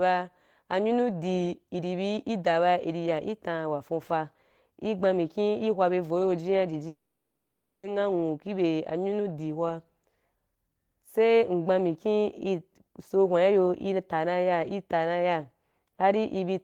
ba anyunu di i dii bi i da, ba i ri ya i tam wa fuufa, i gbaa mikim i hwa be vo ki yo jia jiji ngha nwu ki bye anyunu di hoo sai mghaa mikin i, i so hwan ki yo i ta na ya i ta na ya hor i bi